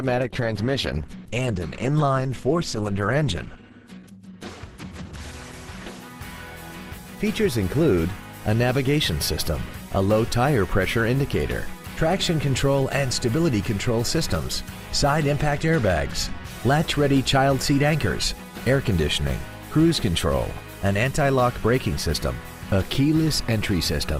automatic transmission and an inline four-cylinder engine. Features include a navigation system, a low tire pressure indicator, traction control and stability control systems, side impact airbags, latch-ready child seat anchors, air conditioning, cruise control, an anti-lock braking system, a keyless entry system,